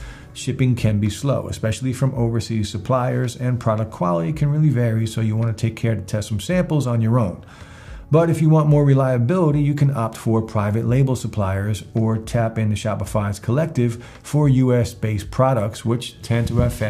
shipping can be slow, especially from overseas suppliers, and product quality can really vary, so you want to take care to test some samples on your own. But if you want more reliability, you can opt for private label suppliers or tap into Shopify's collective for US based products, which tend to have